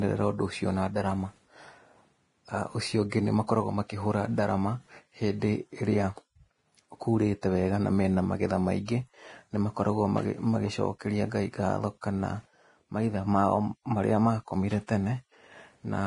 ũndũ ũcio na ndarama. Ũcio ũngĩ nĩmakoragwo makĩhũra ndarama hĩndĩ ĩrĩa kurĩte wega na mena magetha maingĩ nĩmakoragwo magĩcokeria Ngai ngatho kana maithe mao marĩa makomire tene